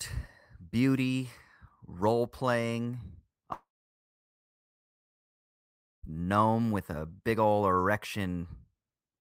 beauty, role playing, gnome with a big ol' erection.